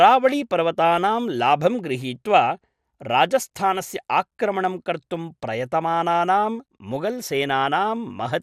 अरावळी पर्वतानां लाभं गृहीत्वा राजस्थानस्य आक्रमणं कर्तुं प्रयतमानानां मुगल्सेनानां